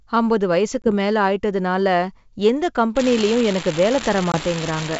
அம்பது வயசுக்கு மேல ஆயிட்டதுனால, எந்தக் கம்பெனிலயும் எனக்கு வேல தர மாட்டேங்குறாங்க.